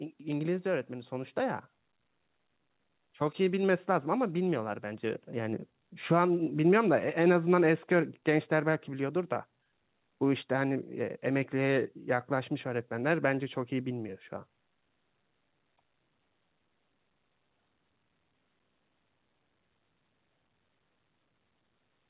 İ- İngilizce öğretmeni sonuçta ya çok iyi bilmesi lazım ama bilmiyorlar bence. Yani şu an bilmiyorum da e- en azından eski ö- gençler belki biliyordur da bu işte hani e, emekliye yaklaşmış öğretmenler bence çok iyi bilmiyor şu an.